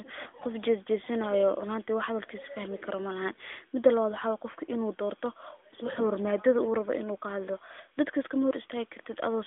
qof jesjesanayo run ahanti wax hadalkis fahmi karo malahan, Mida lawad waxaa way qofka in uu dorto madadha uu rawo in uu kahadlo, dadka iskama hor istagi kartid ado